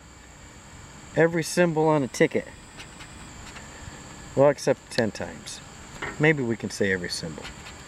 Every symbol on a ticket. Well, except 10 times. Maybe we can say every symbol.